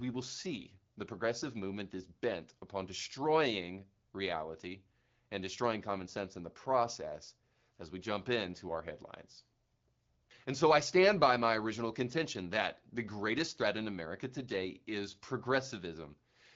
we will see the progressive movement is bent upon destroying reality and destroying common sense in the process as we jump into our headlines. And so I stand by my original contention that the greatest threat in America today is progressivism,